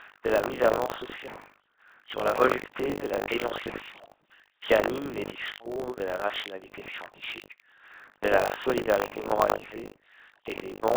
de la mise à mort sociale, sur la volupté de la dénonciation qui anime les discours de la rationalité scientifique, de la solidarité moralisée et des bons